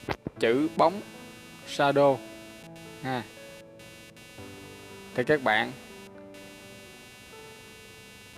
chữ bóng shadow ha thì các bạn